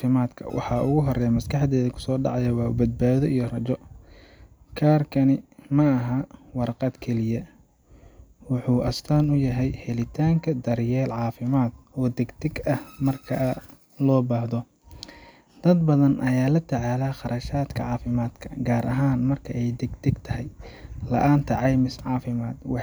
caafimaadka, waxa ugu horreeya ee maskaxdayda ku soo dhaca waa badbaado iyo rajo. Kaarkani ma aha warqad keliya wuxuu astaan u yahay helitaanka daryeel caafimaad oo degdeg ah marka loo baahdo. Dad badan ayaa la tacaala kharashaadka caafimaadka, gaar ahaan marka ay degdeg tahay. La’aanta caymis caafimaad